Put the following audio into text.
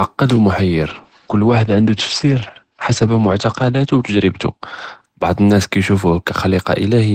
ומחיר, כל ואחד ענדו תפסיר חשב מוג'עידתו ותג'רבתו, בעד אלנאס קישופו כח'ליקה אילהיה